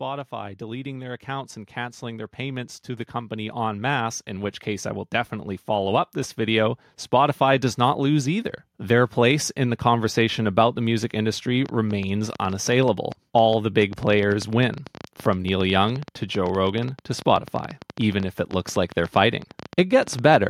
Spotify, deleting their accounts, and canceling their payments to the company en masse, in which case I will definitely follow up this video, Spotify does not lose either. Their place in the conversation about the music industry remains unassailable. All the big players win, from Neil Young to Joe Rogan to Spotify, even if it looks like they're fighting. It gets better.